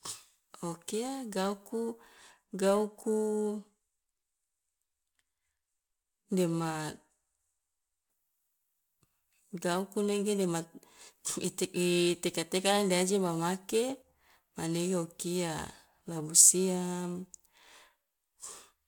o kia gauku gauku dema gauku nege dema i teka teka de aje ma make manege o kia labu siam,